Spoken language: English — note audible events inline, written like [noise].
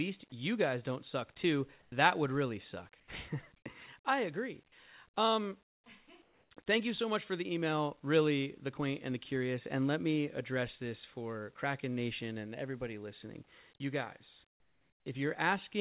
least you guys don't suck too. That would really suck. [laughs] I agree. Um, thank you so much for the email, really, the quaint and the curious. And let me address this for Kraken Nation and everybody listening. You guys, if you're asking